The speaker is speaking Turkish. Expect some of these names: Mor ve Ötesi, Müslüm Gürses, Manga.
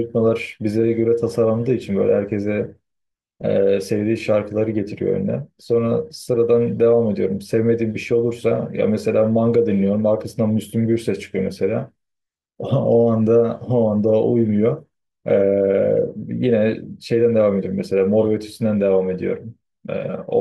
algoritmalar bize göre tasarlandığı için böyle herkese e, sevdiği şarkıları getiriyor önüne. Sonra sıradan devam ediyorum. Sevmediğim bir şey olursa ya mesela manga dinliyorum. Arkasından Müslüm Gürses çıkıyor mesela. O anda o anda uymuyor. Ee, yine şeyden devam ediyorum mesela Mor ve Ötesi'nden devam ediyorum. Ee,